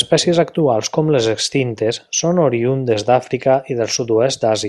espècies actuals com les extintes són oriündes d'Àfrica i el sud-oest d'Àsia.